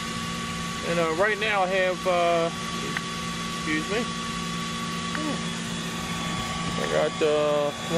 And uh, right now I have, uh, excuse me, I got uh,